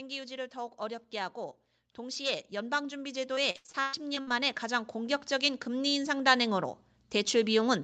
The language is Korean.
생기 유지를 더욱 어렵게 하고 동시에 연방준비제도의 40년 만에 가장 공격적인 금리 인상 단행으로 대출 비용은 더